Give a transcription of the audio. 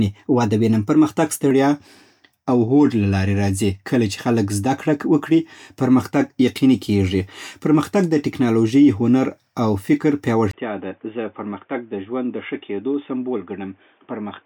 وده وینم. پرمختګ د ستړیا او هوډ له لارې راځي. کله چې خلک زده کړه وکړي، پرمختګ یقیني کېږي. پرمختګ د ټکنالوژۍ، هنر او فکر پیاوړتیا ده. زه پرمختګ د ژوند د ښه کېدو سمبول ګڼم. پرمختګ